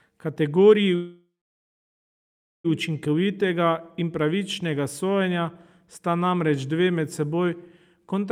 Kategoriji učinkovitega in pravičnega sojenja sta namreč dve med seboj